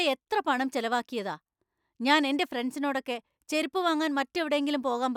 എത്ര പണം ചെലവാക്കിയതാ, ഞാൻ എന്‍റെ ഫ്രെണ്ട്സിനോടൊക്കെ ചെരുപ്പു വാങ്ങാൻ മറ്റെവിടെയെങ്കിലും പോകാൻ